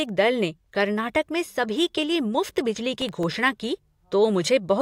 दल ने कर्नाटक में सभी के लिए मुफ्त बिजली की घोषणा की तो मुझे बहुत